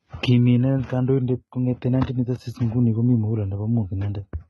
Kimi inendet kondainatet kongeten 1986 nguni komi muhula nepo muut inendet